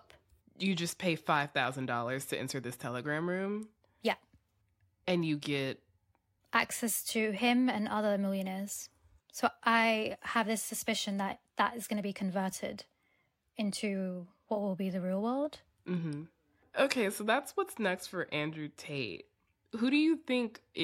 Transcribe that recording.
You just pay $5,000 to enter this Telegram room? Yeah. And you get access to him and other millionaires. So I have this suspicion that that is going to be converted into what will be the real world. Mm-hmm. Okay, so that's what's next for Andrew Tate. Who do you think